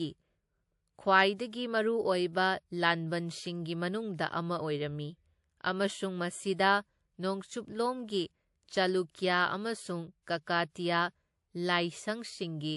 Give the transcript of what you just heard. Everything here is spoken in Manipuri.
ꯈ꯭ꯋꯥꯏꯗꯒꯤ ꯃꯔꯨꯑꯣꯏꯕ ꯂꯥꯟꯕꯟꯁꯤꯡꯒꯤ ꯃꯅꯨꯡꯗ ꯑꯃ ꯑꯣꯏꯔꯝꯃꯤ, ꯑꯃꯁꯨꯡ ꯃꯁꯤꯗ ꯅꯣꯡꯆꯨꯞꯂꯣꯝꯒꯤ ꯆꯥꯂꯨꯀ꯭ꯌ ꯑꯃꯁꯨꯡ ꯀꯀꯇꯤꯌꯥ ꯂꯥꯏꯪꯁꯤꯡꯒꯤ